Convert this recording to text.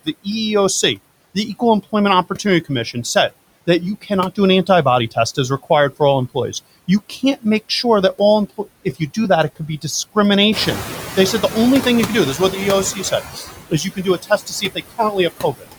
The EEOC, the Equal Employment Opportunity Commission, said that you cannot do an antibody test as required for all employees. You can't make sure that all employees, if you do that, it could be discrimination. They said the only thing you could do, this is what the EEOC said, is you can do a test to see if they currently have COVID.